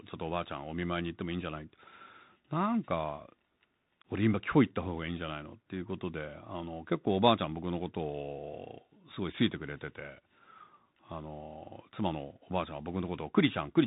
ちょっとおばあちゃんお見舞いに行ってもいいんじゃないなんか俺今今日行った方がいいんじゃないのっていうことであの結構おばあちゃん僕のことをすごい好いてくれててあの妻のおばあちゃんは僕のことを「クリちゃんクリ